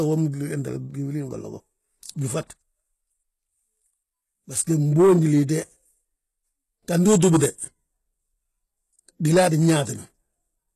gwomi diwilin golla go, blúŧat. Bbasgo mboonji liite, gantu utubute, délaa ttin yaantitina,